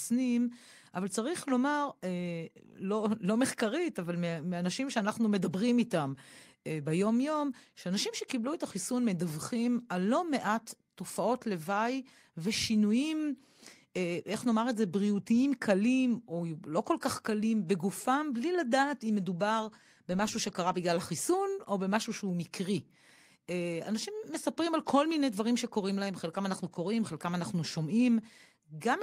המתחסנים, אבל צריך לומר, לא, לא מחקרית, אבל מאנשים שאנחנו מדברים איתם ביום-יום, שאנשים שקיבלו את החיסון מדווחים על לא מעט תופעות לוואי ושינויים. אה, איך נאמר את זה, בריאותיים קלים, או לא כל כך קלים, בגופם, בלי לדעת אם מדובר במשהו שקרה בגלל החיסון, או במשהו שהוא מקרי. אה, אנשים מספרים על כל מיני דברים שקורים להם, חלקם אנחנו קוראים, חלקם אנחנו שומעים. גם